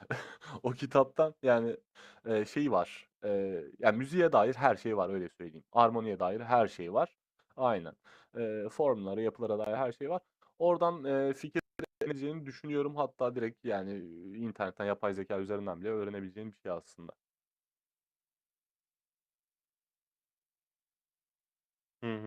O kitaptan yani, eee, şey var, eee, ya müziğe dair her şey var öyle söyleyeyim. Armoniye dair her şey var. Aynen. Eee, formlara, yapılara dair her şey var. Oradan, eee, fikir Öğrenebileceğini düşünüyorum. Hatta direkt, yani, eee, internetten yapay zeka üzerinden bile öğrenebileceğin bir şey aslında. Hı hı.